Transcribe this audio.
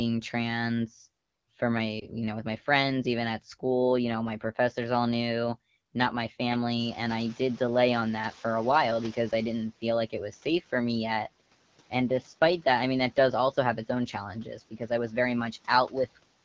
being trans for my, you know, with my friends, even at school, you know, my professors all knew not my family. And I did delay on that for a while because I didn't feel like it was safe for me yet. And despite that, I mean, that does also have its own challenges because I was very much out with,